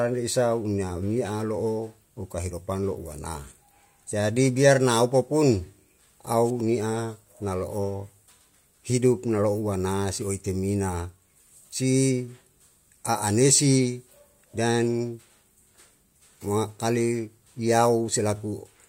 ye isau umi ha umi'a lo'o uka he kapan lou u ana, jadi biar na au popun au ni'a na lo'o hidup na lo'o u ana si oitimi na si a'anesi deng ma'kale yau selaku